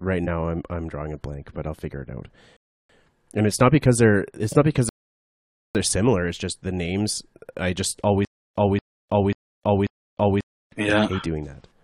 right now I'm I'm drawing a blank, but I'll figure it out. And it's not because they're it's not because they're similar. It's just the names. I just always Yeah. I hate doing that.